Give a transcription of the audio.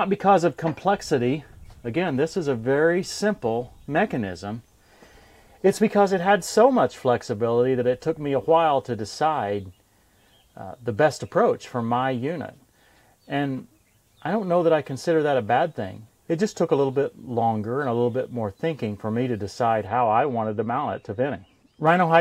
because of complexity. Again, this is a very simple mechanism. It's because it had so much flexibility that it took me a while to decide uh, the best approach for my unit. And I don't know that I consider that a bad thing. It just took a little bit longer and a little bit more thinking for me to decide how I wanted to mount it to Vinny.